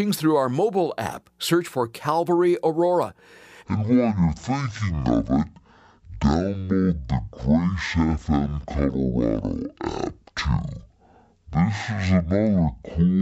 through our mobile app. Search for Calvary Aurora. And while you're thinking of it, download the Grace FM Colorado app too. This is another cool